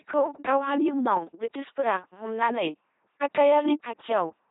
बिखौ दावहानि उनाव ब्रिटिशफोरा हमनानै कात्तायारनि खाथियाव